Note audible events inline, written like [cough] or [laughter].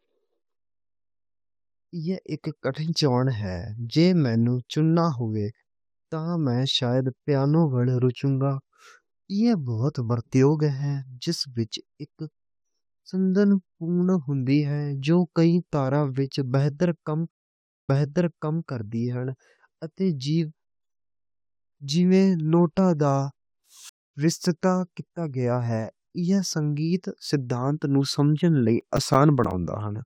ایہ اک کٹھن چون ہے، جے مینوں چُننا ہووے تاں میں شاید پیانو وَلّ چُون گا۔ ایہ بہت ورتن جوگ ہے جس وچ اک سُندر تَون ہوندی ہے۔ جو کئی تاراں وچ بہتر کم کردی ہیں۔ اتے جیوں [hesitation] نوٹاں دی وسعت کیتی گئی ہے۔ ایہ سنگیت سدّھانتی نوں سمجھݨ لئی آسان بناؤندے ہیں۔